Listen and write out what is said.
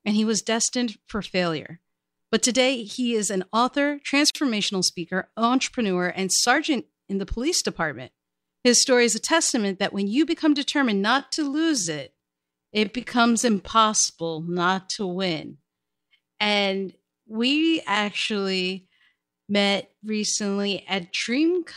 and he was destined for failure. But today, he is an author, transformational speaker, entrepreneur, and sergeant in the police department. His story is a testament that when you become determined not to lose it, it becomes impossible not to win. And we actually met recently at DreamCon,